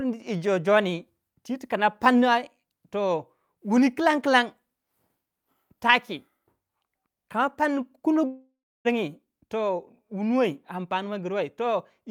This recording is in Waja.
bu yi jor jondi tiw twe konor panni wuni wan klanklan. kama panni kono miringi toh wunuwei ampani mo griuwei